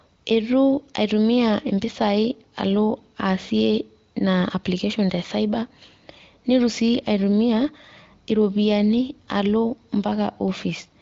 eitu aitumia impisai alo easie ina application te cyber ,nitu si aitumia iropiyiani alo mpaka ofis